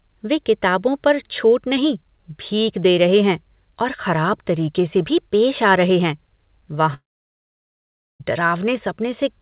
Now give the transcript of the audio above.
वे किताबों पर छूट नहीं भीख दे रहे हैं और खराब तरीके से भी पेश आ रहे हैं। वहां डरावने सपने से